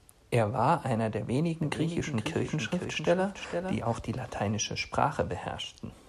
Er war einer der wenigen griechischen Kirchenschriftsteller, die auch die lateinische Sprache beherrschten.